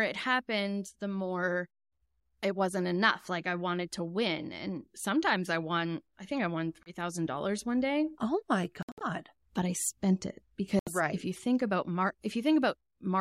it happened, the more it wasn't enough. Like I wanted to win. And sometimes I won, I think I won $3,000 one day. Oh my God. But I spent it because right. if you think about mar- if you think about